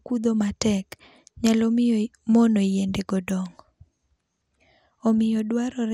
kudho matek nyalo miyo muono yiende go dongo. Omiyo dwarore